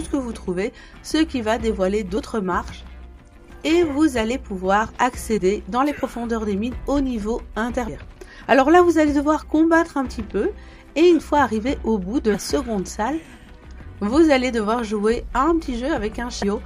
ce que vous trouvez, ce qui va dévoiler d'autres marches. Et vous allez pouvoir accéder dans les profondeurs des mines au niveau intermédiaire. Alors là, vous allez devoir combattre un petit peu. Et une fois arrivé au bout de seconde salle, vous allez devoir jouer un petit jeu avec un chariot.